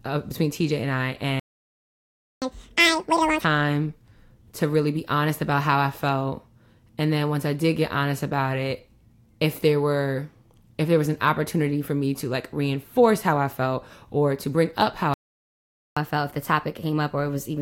uh, between TJ and I, and I waited a long time to really be honest about how I felt. And then once I did get honest about it, if there were if there was an opportunity for me to like reinforce how I felt or to bring up how I felt if the topic came up or it was even